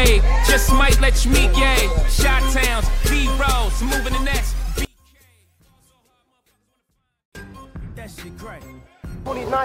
Just might let you meet gay. Shot towns, B rolls, moving the next BK. Also hot, motherfuckers wanna find me. That shit great. 29th,